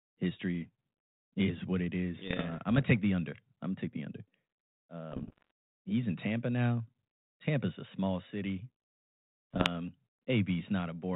history is what it is. Yeah. Uh, I'm gonna take the under. I'm gonna take the under. Um, he's in Tampa now. Tampa's a small city. Um, AB's not a boring